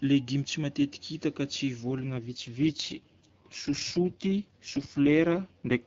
Légume tsy matetiky hita ka tsy volagna vitsivitsy: sosoty, chou-fleur, ndraiky